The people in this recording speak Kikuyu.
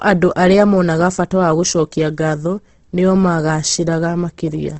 andũ arĩa monaga bata wa gũcokia ngatho nĩo magaacĩraga makĩria